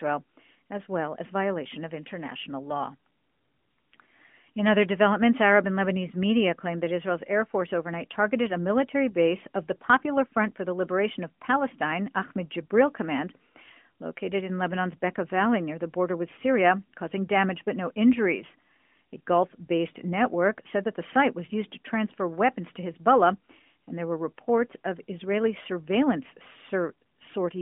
Israel, as well as violation of international law. In other developments, Arab and Lebanese media claim that Israel's Air Force overnight targeted a military base of the Popular Front for the Liberation of Palestine, Ahmed Jibril Command, located in Lebanon's Bekaa Valley near the border with Syria, causing damage but no injuries. A Gulf based network said that the site was used to transfer weapons to Hezbollah and there were reports of Israeli surveillance sur- sorties